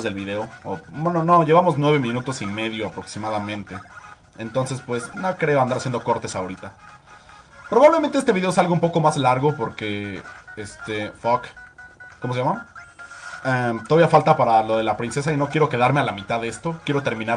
del video. bueno, no, llevamos 9 minutos y medio aproximadamente. Entonces, pues, no creo andar haciendo cortes ahorita. Probablemente este video salga un poco más largo porque, este, fuck, ¿cómo se llama? Em, todavía falta para lo de la princesa y no quiero quedarme a la mitad de esto. Quiero terminarlo